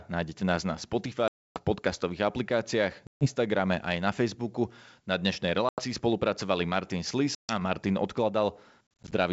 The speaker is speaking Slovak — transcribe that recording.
Nájdete nás na Spotify podcastových aplikáciách, Instagrame aj na Facebooku. Na dnešnej relácii spolupracovali Martin Slis Martin Odkladal. Zdraví